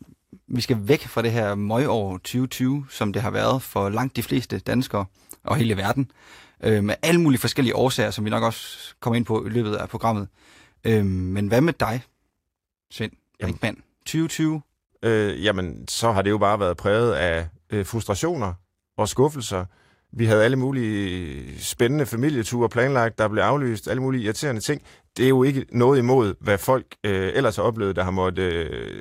vi skal væk fra det her møgår 2020, som det har været for langt de fleste danskere og hele verden. Øh, med alle mulige forskellige årsager, som vi nok også kommer ind på i løbet af programmet. Øh, men hvad med dig, Svend Brinkmann? 2020? Øh, jamen, så har det jo bare været præget af øh, frustrationer, og skuffelser. Vi havde alle mulige spændende familieture planlagt, der blev aflyst, alle mulige irriterende ting. Det er jo ikke noget imod, hvad folk øh, ellers har oplevet, der har måttet øh,